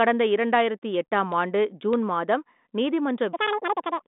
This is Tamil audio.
கடந்த இரண்டாயிரத்து எட்டாம் ஆண்டு ஜூன் மாதம் நீதிமன்ற விசாரணை நடைபெற்றது.